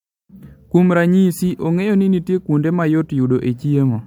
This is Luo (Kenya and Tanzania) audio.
Kuom ranyisi, ong'eyo ni nitie kuonde ma yot yudoe chiemo.